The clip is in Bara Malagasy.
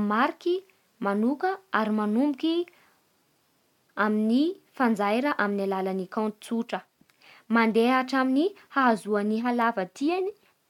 mariky manoka ary manomboky ny fanjaira amin'ny alan'ny compte tsotra, mandeha hatramin'ny hahazoan'ny halava tiagny